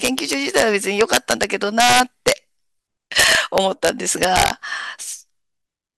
研究所自体は別に良かったんだけどなーって思ったんですが、